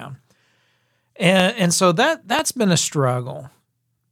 And and so that that's been a struggle,